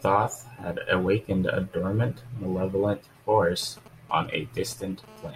Thoth had awakened a dormant, malevolent force on a distant